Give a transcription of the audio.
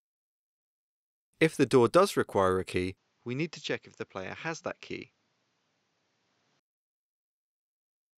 If the door does require a key, we need to check if the player has that key.